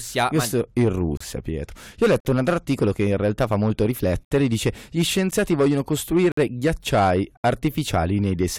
Russia. Questo ma... in Russia, Pietro. Io ho letto un altro articolo che in realtà fa molto riflettere. Dice: Gli scienziati vogliono costruire ghiacciai artificiali nei